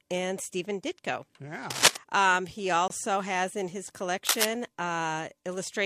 and Stephen Ditko. Yeah. Um, he also has in his collection uh, illustration